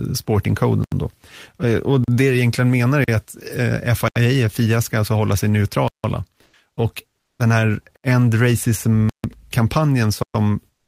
sportingkoden. Då. Eh, och det jag egentligen menar är att eh, FIA, FIA ska alltså hålla sig neutrala. Och den här End Racism-kampanjen som